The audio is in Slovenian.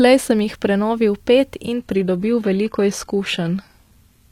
sem jih prenovil pet in pridobil veliko izkušenj.